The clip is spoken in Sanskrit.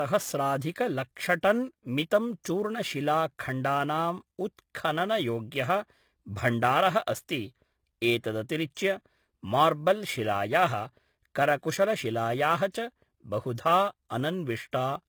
दशसहस्राधिकलक्षटन् मितं चूर्णशिलाखण्डानाम् उत्खननयोग्यः भण्डारः अस्ति, एतदतिरिच्य मार्बल् शिलायाः, करकुशलशिलायाः च बहुधा अनन्विष्टा